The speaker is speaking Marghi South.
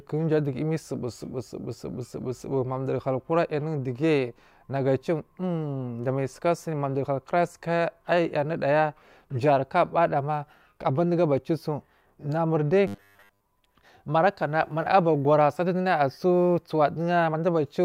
jan dugu aburi imi subol subu subu subu madur halkura yu anu, un dege nagu a cuwu um dama sukasumi madir halkura madakara ayi anudaya abadamaa abandugu abaciwusu namur deyi ma aka naya manaya aba gurce satu dunaya su suduha mada aba